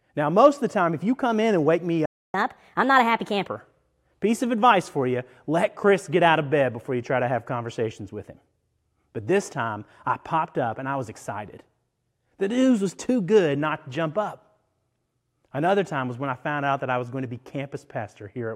Now, most of the time, if you come in and wake me up, I'm not a happy camper. Piece of advice for you let Chris get out of bed before you try to have conversations with him. But this time, I popped up and I was excited. The news was too good not to jump up. Another time was when I found out that I was going to be campus pastor here at